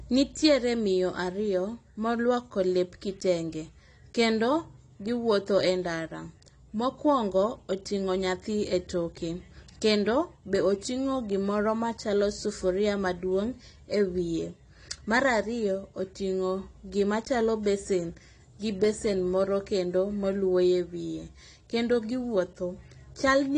Nitiere miyo ariyo molwoko lep kitenge keno giwuotho e ndara .Mokwongo oting'o nyathi etoke kendo be oting'o gimoro machalo sufuria maduong' e wiye. Mar ariyo oting'o gima chalo bese gi besen moro kendo moluo ewiye kendo giwuotho. Chal ni